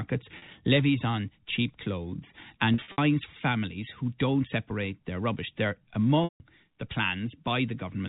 levies on cheap clothes, and fines for families who don't separate their rubbish. They're among the plans by the government